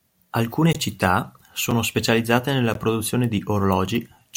Alcune città sono specializzate nella produzione di orologi,